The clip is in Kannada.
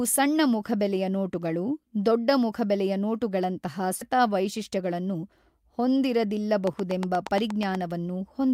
ಸಣ್ಣ ಮುಖಬೆಲೆಯ ನೋಟುಗಳು ದೊಡ್ಡ ಮುಖಬೆಲೆಯ ನೋಟುಗಳಂತಹ ಸುರಕ್ಷತಾ ವೈಶಿಷ್ಟ್ಯಗಳನ್ನು ಹೊಂದಿರದಿಲ್ಲಬಹುದೆಂಬ ಪರಿಜ್ಞಾನವನ್ನು